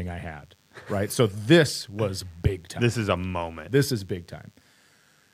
I had. Right. so this was big time. This is a moment. This is big time.